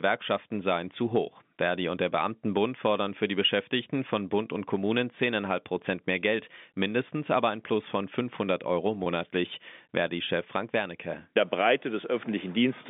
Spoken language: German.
Gewerkschaften seien zu hoch. Verdi und der Beamtenbund fordern für die Beschäftigten von Bund und Kommunen 10,5 Prozent mehr Geld, mindestens aber ein Plus von 500 Euro monatlich. Verdi-Chef Frank Wernicke. Der Breite des öffentlichen Dienstes